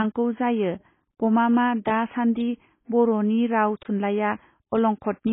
जायो गमामा दा सानदि बरनि राव थुनलाइआ अलंखदनि